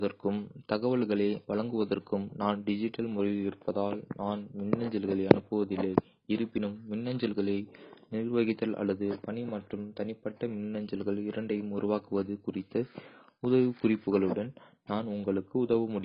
தகவல்களை வழங்குவதற்கும் நான் டிஜிட்டல் முறையில் இருப்பதால் நான் மின்னஞ்சல்களை அனுப்புவதில்லை. இருப்பினும், மின்னஞ்சல்களை நிர்வகித்தல் அல்லது பணி மற்றும் தனிப்பட்ட மின்னஞ்சல்கள் இரண்டையும் உருவாக்குவது குறித்த உதவிக்குறிப்புகளுடன் நான் உங்களுக்கு உதவ